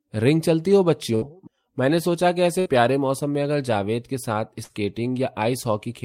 رنگ چلتی ہو بچیوں میں نے سوچا کہ ایسے پیارے موسم میں اگر جاوید کے ساتھ اسکیٹنگ یا آئس ہاکی